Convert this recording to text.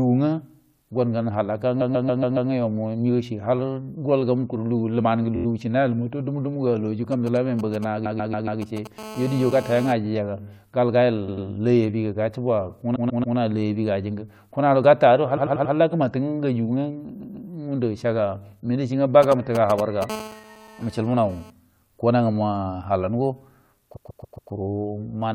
lugu nge gan halaka yo mugungu migau shi har gomu kuru lugushi nayan moto dumu dumu alui kamlamai ga mbo ga nagushi yo diyo gata nge ajiyaga gal gayau lai abi ga ga chi bu kunaa lai abi miya ga aji nge kunaro gata hallagu matu gaju nge gundu saga minda shinge baga matu ga habar ga muchuunau kuna halango kuru